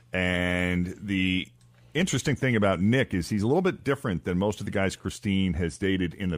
And the interesting thing about Nick is he's a little bit different than most of the guys Christine has dated in the